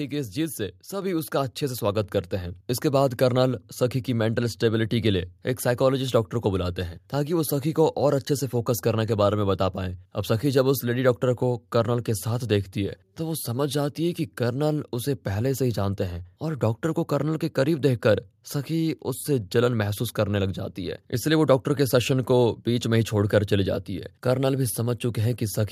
की इस जीत से सभी उसका अच्छे से स्वागत करते हैं इसके बाद कर्नल सखी की मेंटल स्टेबिलिटी के लिए एक साइकोलॉजिस्ट डॉक्टर को बुलाते हैं ताकि वो सखी को और अच्छे से फोकस करने के बारे में बता पाए अब सखी जब उस लेडी डॉक्टर को कर्नल के साथ देखती है तो वो समझ जाती है कि कर्नल उसे पहले से ही जानते हैं और डॉक्टर को कर्नल के करीब देखकर सखी उससे जलन महसूस करने लग जाती है इसलिए वो डॉक्टर के सेशन को बीच में ही छोड़कर चली जाती है कर्नल भी समझ चुके हैं कि सखी